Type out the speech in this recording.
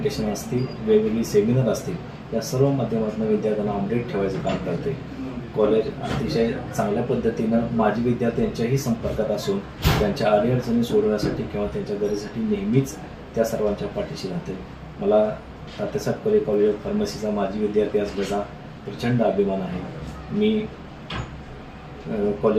असतील वेगवेगळी सेमिनार असतील या सर्व माध्यमातून विद्यार्थ्यांना अपडेट ठेवायचं काम करते कॉलेज अतिशय चांगल्या पद्धतीनं माजी विद्यार्थ्यांच्याही संपर्कात असून त्यांच्या अडीअडचणी सोडवण्यासाठी किंवा त्यांच्या गरजेसाठी नेहमीच त्या सर्वांच्या पाठीशी राहते मला तात्यासाहेब कोले कॉलेज ऑफ फार्मसीचा माजी विद्यार्थी असल्याचा प्रचंड अभिमान आहे मी